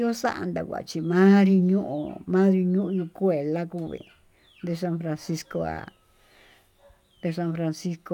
xa'a nde kuachí manrí iñuu manri nu escuela kue de san francisco ha de san francisco